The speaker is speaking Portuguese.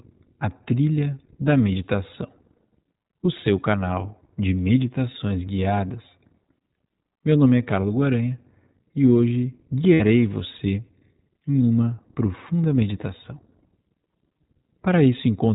à Trilha da Meditação, o seu canal de meditações guiadas. Meu nome é Carlo Guaranha e hoje guiarei você em uma profunda meditação. Para isso, encontre